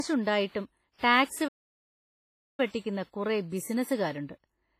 കാശുണ്ടായിട്ടും tax വെട്ടിക്കുന്ന കുറെ ബിസിനസുകാരുണ്ട്;